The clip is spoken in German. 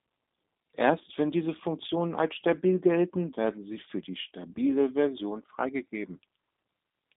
Erst wenn diese Funktionen als stabil gelten, werden sie für die stabile Version freigegeben.